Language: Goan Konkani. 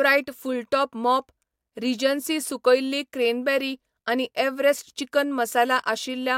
ब्राईट फुटलॉक मॉप, रीजन्सी सुकयल्लीं क्रॅनबेरी आनी एव्हरेस्ट चिकन मसाला आशिल्ल्या